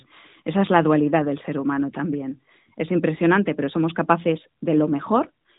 Esa es la dualidad del ser humano también es impresionante, pero somos capaces de lo mejor